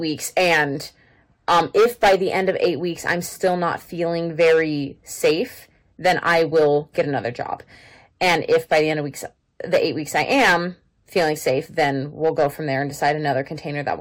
weeks. And um, if by the end of eight weeks I'm still not feeling very safe, then I will get another job. And if by the end of weeks, the eight weeks I am feeling safe, then we'll go from there and decide another container that will